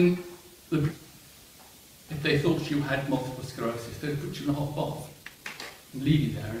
in the beginning if they thought you had multiple sclerosis, they'd put you in a hot bath and leave you there